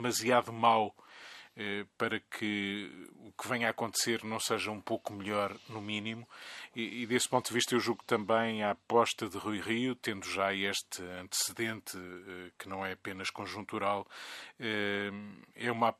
demasiado mau eh, para que o que venha a acontecer não seja um pouco melhor, no mínimo. E, e desse ponto de vista, eu julgo também a aposta de Rui Rio, tendo já este antecedente eh, que não é apenas conjuntural, eh, é uma